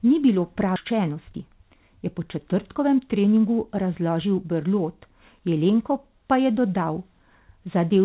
Ni bilo prave sproščenosti," je po četrtkovem treningu razložil Berlot, Jelenko pa je dodal: "Zadel